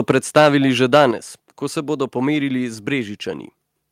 predstavili že danes, ko se bodo pomerili z Brežičani.